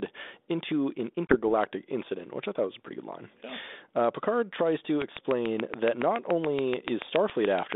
into an intergalactic incident, which I thought was a pretty good line. Yeah. Uh, Picard tries to explain that not only is Starfleet after